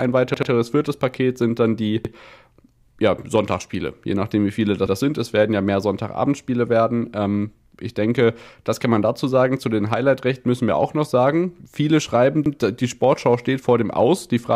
ein weiteres viertes Paket sind dann die ja, Sonntagsspiele. Je nachdem, wie viele das sind. Es werden ja mehr Sonntagabendspiele werden. Ähm, ich denke, das kann man dazu sagen. Zu den Highlight-Rechten müssen wir auch noch sagen. Viele schreiben, die Sportschau steht vor dem Aus. Die Frage